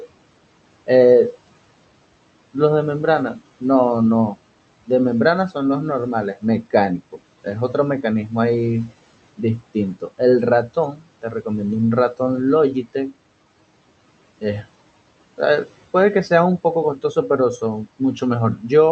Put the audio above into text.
eh, los de membrana. No, no. De membrana son los normales, mecánicos. Es otro mecanismo ahí distinto. El ratón, te recomiendo un ratón Logitech. Es eh, puede que sea un poco costoso, pero son mucho mejor. Yo